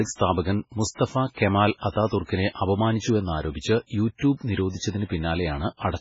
സ്ഥാപകൻ Mustafa Kemal അതാതുർക്കിനെ അപമാനിച്ചുവെന്നാരോപിച്ച് യൂട്യൂബ് നിരോധിച്ചതിന് പിന്നാലെയാണ്